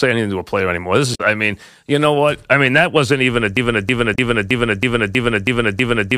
say anything to a player anymore. This I mean, you know what? I mean, that wasn't even a day.